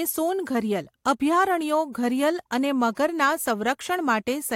સોન ઘરીયલ અભયારણ્યો ઘરીયલ અને મગરના સંરક્ષણ માટે